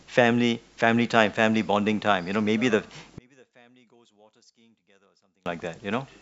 family family time family bonding time maybe the maybe the family goes water skiing together or something like that you know